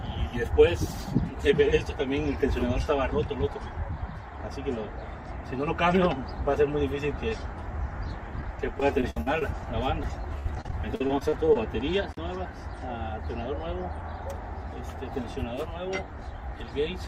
y después de ver esto también el tensionador estaba roto, loco. Así que si no lo cambio va a ser muy difícil que, se pueda tensionar la, la banda. Entonces vamos a hacer todo, baterías nuevas, alternador nuevo, este, tensionador nuevo el gays